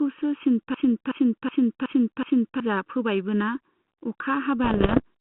सिन्ता बुरजा फोबायबोना, अखा हाबानो